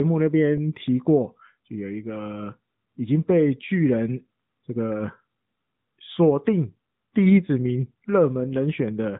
目那边提过，就有一个已经被巨人这个锁定第一指名热门人选的